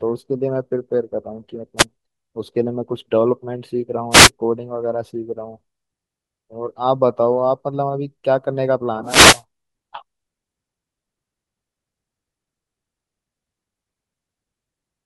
तो उसके लिए मैं प्रिपेयर कर रहा हूँ कि मतलब उसके लिए मैं कुछ डेवलपमेंट सीख रहा हूँ एंड कोडिंग वगैरह सीख रहा हूँ और आप बताओ आप मतलब अभी क्या करने का प्लान है आपका